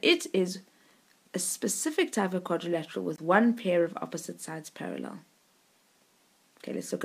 it is a specific type of quadrilateral with one pair of opposite sides parallel. Okay, let's look